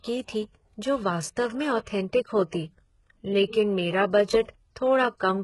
की थी जो वास्तव में ऑथेन्टिक होती, लेकिन मेरा बजट थोड़ा कम